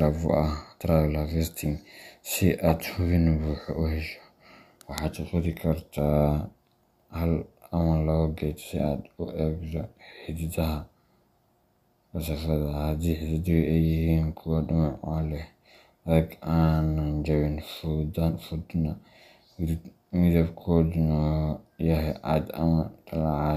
Tijaabo ah Trial Harvesting:Si aad hubin buuxa u hesho, waxaad qodi kartaa hal ama labo geed si aad u eegto xididdada kasafadda. Haddii xididdadu ay yihiin kuwo dhumuc leh, adag, aan jabin fududna, midabkooduna yahay cad ama dhalaalaya